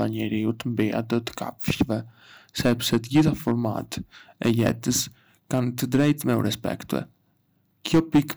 e njeriut mbi atë të kafshëve, sepse të gjitha format e jetës kanë të drejtë me u respektue. Kjo